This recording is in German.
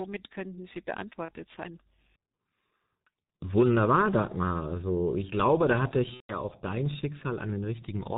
somit könnten sie beantwortet sein. Wunderbar, Dagmar. Also ich glaube, da hat dich ja auch dein Schicksal an den richtigen